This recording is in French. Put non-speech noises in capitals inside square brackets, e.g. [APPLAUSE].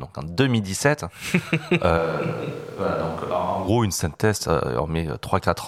donc en 2017. [LAUGHS] Euh, voilà, donc en, gros, une scène test, on met 3-4